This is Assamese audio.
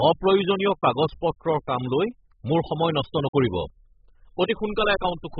অপ্ৰয়োজনীয় কাগজ-পত্ৰৰ কাম লৈ মোৰ সময় নষ্ট নকৰিব। অতি সোনকালে একাউণ্টটো